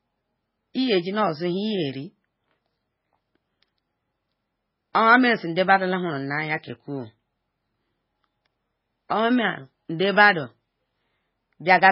iyejizuru nhan iyerio han merun alebadonji